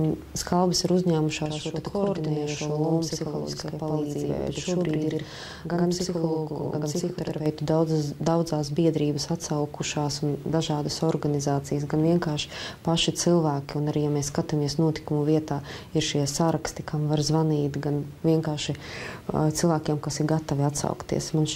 skalbas ir uzņēmušās šo koordinējošo lomu psiholoģiskajai palīdzībai. Bet šobrīd ir gan psihologu, gan psihoterapeitu daudzas, daudzās biedrības atsaukušās, un dažādas organizācijas, gan vienkārši paši cilvēki. Un arī, ja mēs skatāmies notikumu vietā, ir šie saraksti, kam var zvanīt, gan vienkārši cilvēkiem, kas ir gatavi atsaukt atsaukties. Man